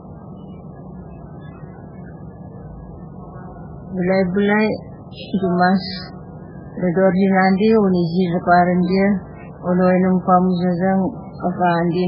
bulai, bulai dimas dodor zinandi xunai ziar la paran dia xunai woxin amu famuzazang akan